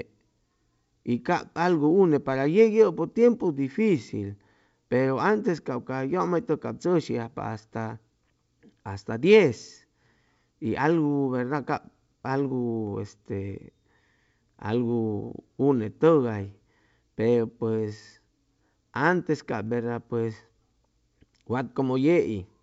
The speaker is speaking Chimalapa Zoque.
y cap algu une para yeg ye yʉpʉ tiempu dificil pero antes cap ca yʉmaytʉg cap tzʉshi ajpa hasta hasta diez y algu verda cap algu este algu unetʉgay pero pues antes cap verda pues wat como yei